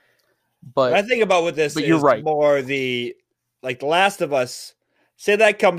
But when I think about what this but you're right. more the like The Last of Us. Say that comes